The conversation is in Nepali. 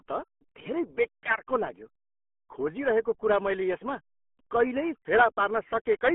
त एउटा धेरै बेकारको लाग्यो। खोजिरहेको कुरा मैले यसमा कहिल्यै फेला पार्न सकेकै